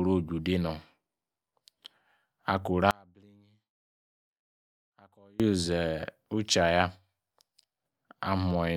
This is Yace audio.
ojude nor akoroablinji use uchaya,